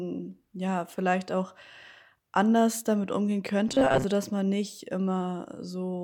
ja vielleicht auch anders damit umgehen könnte. Also dass man nicht immer so